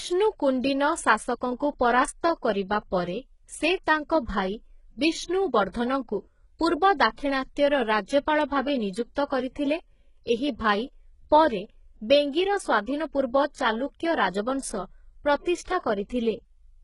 ବିଷ୍ଣୁକୁଣ୍ଡିନ, ଶାସକଙ୍କୁ ପରାସ୍ତ କରିବା ପରେ, ସେ ତାଙ୍କ ଭାଇ ବିଷ୍ଣୁ ବର୍ଦ୍ଧନଙ୍କୁ ପୂର୍ବ ଦାକ୍ଷିଣାତ୍ୟର ରାଜ୍ୟପାଳ ଭାବେ ନିଯୁକ୍ତ କରିଥିଲେ, ଏହି ଭାଇ ପରେ ବେଙ୍ଗିର ସ୍ୱାଧୀନ ପୂର୍ବ ଚାଲୁକ୍ୟ ରାଜବଂଶ ପ୍ରତିଷ୍ଠା କରିଥିଲେ ।